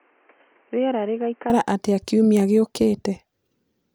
rĩera rĩgaĩkara atĩa kĩumĩa gĩũkĩte